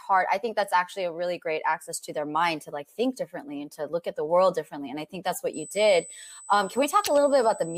heart i think that's actually a really great access to their mind to like think differently and to look at the world differently and i think that's what you did um, can we talk a little bit about the